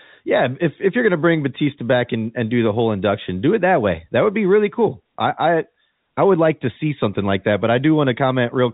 yeah, if if you're gonna bring Batista back and, and do the whole induction, do it that way. That would be really cool. I I, I would like to see something like that. But I do want to comment real